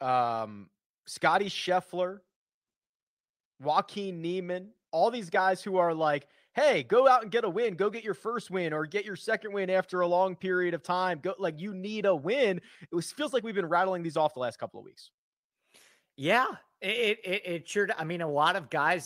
um, Scotty Scheffler, Joaquin Niemann, all these guys who are like, hey, go out and get a win, go get your first win or get your second win after a long period of time. Go like you need a win. It was, feels like we've been rattling these off the last couple of weeks. Yeah, it, it it sure. I mean, a lot of guys